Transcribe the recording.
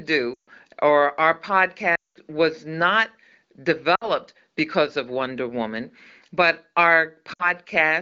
do, or our podcast was not developed because of Wonder Woman, but our podcast